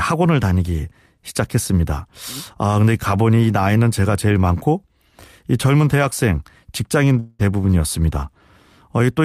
학원을 다니기 시작했습니다. 아 근데 가보니 이 나이는 제가 제일 많고 이 젊은 대학생 직장인들이 대부분이었습니다. 어, 또이